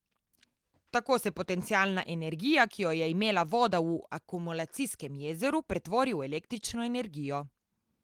Tako se potencialna energija, ki jo je imela voda v akumulacijskem jezeru, pretvori v električno energijo.